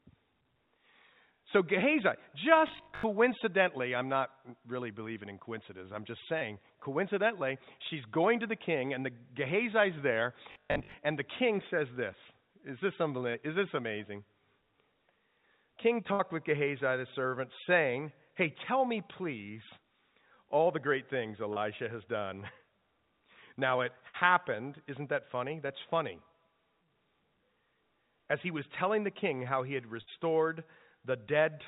So Gehazi, just coincidentally, I'm not really believing in coincidences, I'm just saying coincidentally, she's going to the king, and the Gehazi's there, and, and the king says this. Is this, is this amazing? King talked with Gehazi, the servant, saying, Hey, tell me, please, all the great things Elisha has done. Now it happened. Isn't that funny? That's funny. As he was telling the king how he had restored the dead to